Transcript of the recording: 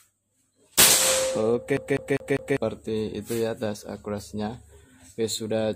Oke, seperti itu ya tes akurasinya. Oke, sudah